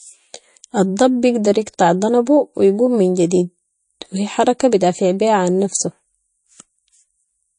الضب بقدر يقطع ضنبو و يقوم من جديد و هي حركة بدافع بيها عن نفسو.